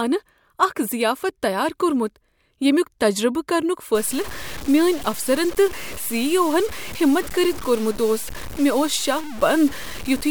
پانہ اکھ ضیافت تیار کوٚرمت ییٚمیک تجربہٕ کرنُک فٲصلہٕ میٲنۍ افسرن تہٕ سی ای اوہن ہٮ۪مت کٔرتھ کوٚرمت اوس مےٚ اوس شاہ بنٛد یتھے